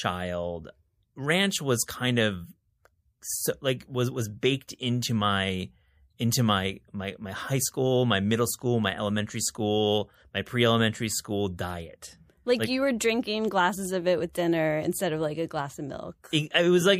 child, ranch was kind of so, like was was baked into my into my my my high school, my middle school, my elementary school, my pre-elementary school diet. Like, like, you were drinking glasses of it with dinner instead of like a glass of milk. It, it was like